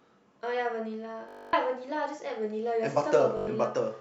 oh ya vanilla vanilla just add vanilla your sister got vanilla